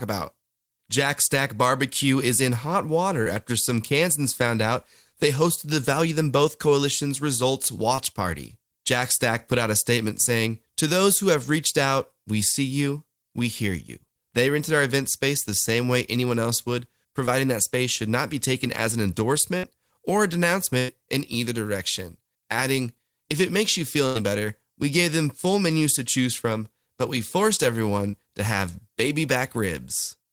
about. Jack Stack Barbecue is in hot water after some Kansans found out they hosted the Value Them Both Coalition's results watch party. Jack Stack put out a statement saying, To those who have reached out, we see you, we hear you. They rented our event space the same way anyone else would, providing that space should not be taken as an endorsement or a denouncement in either direction, adding, If it makes you feel any better, we gave them full menus to choose from, but we forced everyone to have baby back ribs.